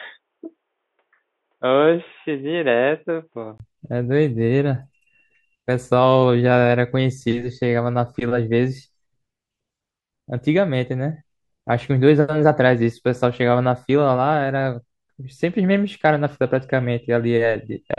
Oxe, direto, pô. É doideira. O pessoal já era conhecido, chegava na fila às vezes. Antigamente, né? Acho que uns dois anos atrás isso. O pessoal chegava na fila lá, era sempre os mesmos caras na fila praticamente. Ali é-